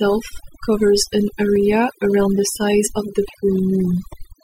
itself covers an area around the size of the full moon.